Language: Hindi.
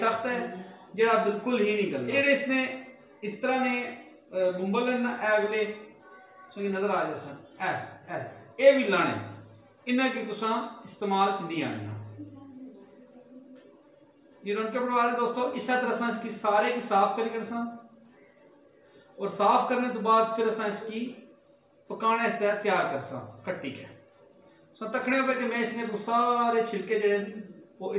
सख्त है जरा बिल्कुल ही निकल जेड़े इसने इस तरह ने बुम्बल अगले नज़र आ जाए सन ए भी लाने इन्हें कि तुसा इस्तेमाल च नहीं आने न्यूरॉन के पढ़वा रहे दोस्तों इस तरह इसकी सारे की साफ करी कर और साफ करने तो बाद फिर असा इसकी पकाने तैयार कर खट्टी के सो तकने पे कि मैं इसने वो सारे छिलके जड़े वो